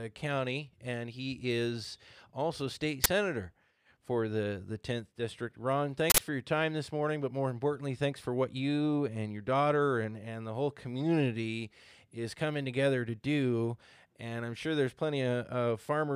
county and he is also state senator for the the 10th district. Ron, thanks for your time this morning, but more importantly, thanks for what you and your daughter and and the whole community is coming together to do and I'm sure there's plenty of, farmers,